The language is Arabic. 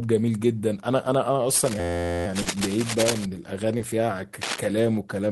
جميل جدا انا انا انا اصلا يعني بعيد بقى ان الاغاني فيها ك- كلام والكلام